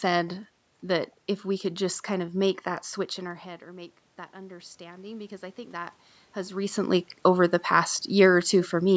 said that if we could just kind of make that switch in our head or make that understanding because i think that has recently over the past year or two for me